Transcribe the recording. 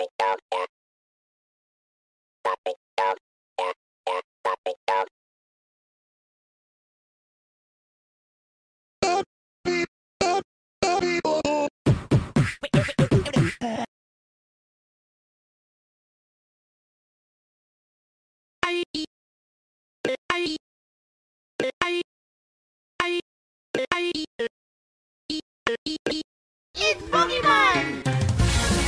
It's Pokemon!